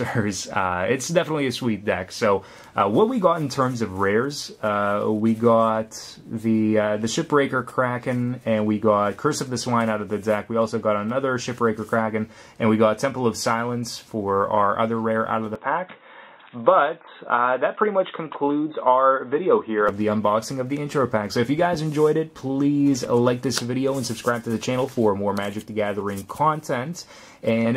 monsters. Uh, it's definitely a sweet deck. So uh, what we got in terms of rares, uh, we got the uh, the Shipbreaker Kraken, and we got Curse of the Swine out of the deck. We also got another Shipbreaker Kraken, and we got Temple of Silence for our other rare out of the pack. But uh, that pretty much concludes our video here of the unboxing of the intro pack. So if you guys enjoyed it, please like this video and subscribe to the channel for more Magic the Gathering content. And